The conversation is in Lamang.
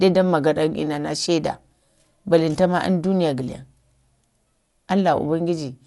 də məgə nəɗə tu shaidə bənləntənə mə iŋn duniyə ghulən allah ubəngiji